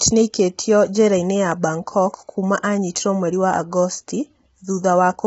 nĩ aaikĩtio njera-inĩ ya Bangkok kuuma aanyitirwo mweri wa Agosti, thutha wa